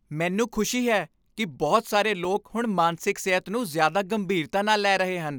ਮੈਨੂੰ ਖੁਸ਼ੀ ਹੈ ਕਿ ਬਹੁਤ ਸਾਰੇ ਲੋਕ ਹੁਣ ਮਾਨਸਿਕ ਸਿਹਤ ਨੂੰ ਜ਼ਿਆਦਾ ਗੰਭੀਰਤਾ ਨਾਲ ਲੈ ਰਹੇ ਹਨ।